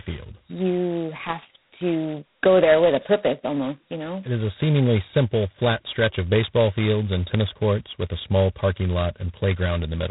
Playfield. You have to go there with a purpose almost, you know? It is a seemingly simple, flat stretch of baseball fields and tennis courts with a small parking lot and playground in the